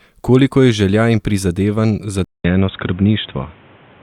koliko je želja in prizadevanj za deljeno skrbništvo?